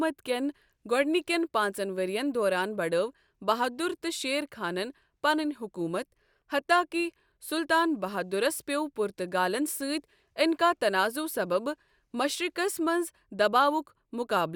کٮ۪ن گۄڈنِکٮ۪ن پانٛژن ؤرین دوران بڑھٲو بہادُر تہٕ شیر خانن پنٕنۍ حکوٗمت، حتاکہِ سُلطان بہادُرس پِٮ۪و پُرتگالن سۭتۍ انكاہ تناضو سببہٕ مشرقس منٛز دباوُک مُقابلہٕ